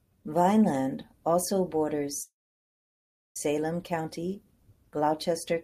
Vineland also borders Salem County, Gloucester